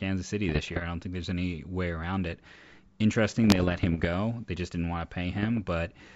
Kansas City this year. I don't think there's any way around it. Interesting, they let him go. They just didn't want to pay him, but